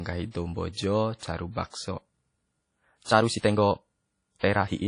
nggahi dou mbojo caru bakso caru si tenggo tera hi'i